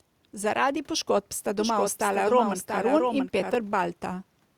Zaradi poškodb sta doma ostala Roman Karun in Peter Balta.